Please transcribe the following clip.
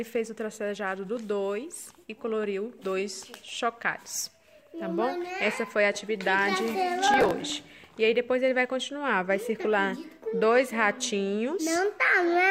fez o tracejado do 2 e coloriu dois chocados. Tá bom? É, né? Essa foi a atividade de hoje. E aí depois ele vai continuar, vai circular dois ratinhos. Não tá, não é